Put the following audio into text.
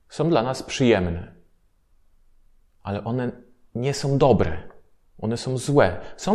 są dla nas przyjemne, ale one nie są dobre. One są złe, są